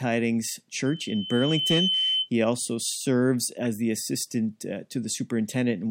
Tidings Church in Burlington. He also serves as the assistant uh, to the superintendent in